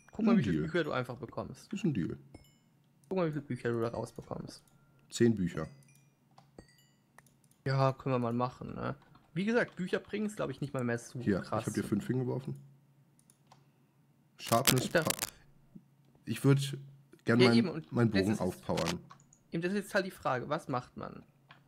Guck mal, wie Deal. viele Bücher du einfach bekommst. Das Ist ein Deal. Guck mal, wie viele Bücher du da rausbekommst. Zehn Bücher. Ja, können wir mal machen, ne? Wie gesagt, Bücher bringen es, glaube ich, nicht mal mehr so Hier, krass. Ich habe dir fünf hingeworfen. Sharpness. Ach, ich, ich würde gerne ja, meinen Bogen ist, aufpowern. Eben, das ist jetzt halt die Frage, was macht man?